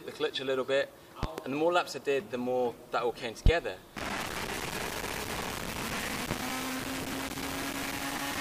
the clutch a little bit. And the more laps I did, the more that all came together.